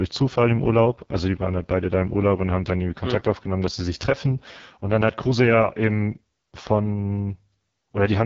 durch Zufall im Urlaub. Also die waren halt beide da im Urlaub und haben dann irgendwie Kontakt mhm. aufgenommen, dass sie sich treffen. Und dann hat Kruse ja eben von oder die haben